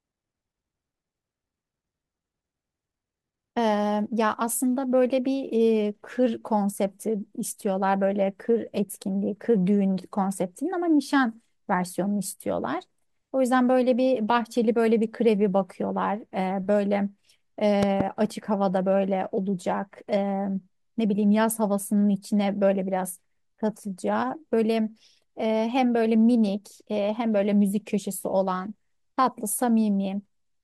Eee, ya aslında böyle bir eee, kır konsepti istiyorlar. Böyle kır etkinliği, kır düğün konseptinin ama nişan versiyonunu istiyorlar. O yüzden böyle bir bahçeli böyle bir kır evi bakıyorlar. Eee, böyle eee, açık havada böyle olacak. Eee, ne bileyim yaz havasının içine böyle biraz katılacağı. Böyle eee, hem böyle minik eee, hem böyle müzik köşesi olan tatlı, samimi.